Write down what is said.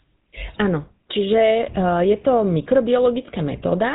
Áno, Čiže e, je to mikrobiologická metóda,